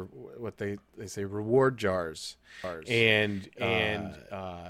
what they, they say reward jars. And uh,